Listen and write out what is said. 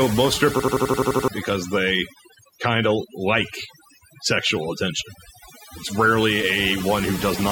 most strippers because they kind of like sexual attention. It's rarely a one who does